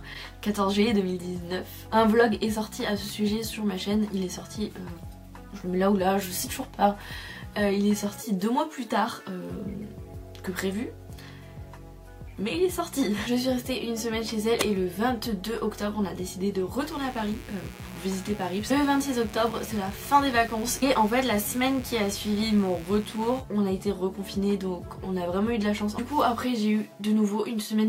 14 juillet 2019. Un vlog est sorti à ce sujet sur ma chaîne. Il est sorti, euh, je me mets là ou là, je sais toujours pas. Euh, il est sorti deux mois plus tard que prévu mais il est sorti Je suis restée une semaine chez elle et le 22 octobre on a décidé de retourner à Paris euh, pour visiter Paris. Le 26 octobre c'est la fin des vacances et en fait la semaine qui a suivi mon retour on a été reconfinés donc on a vraiment eu de la chance. Du coup après j'ai eu de nouveau une semaine